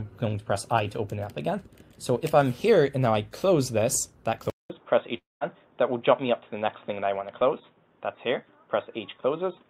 going to press I to open it up again. So if I'm here and now I close this, that closes, press H that will jump me up to the next thing that I want to close. That's here, press H closes, jumps